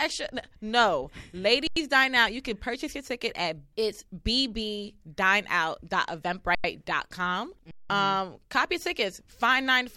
extra? No. Ladies dine out. You can purchase your ticket at it's bbdineout.eventbrite.com. Mm-hmm. Um, copy your tickets, find nine